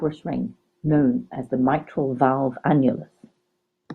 ring known as the "mitral valve annulus".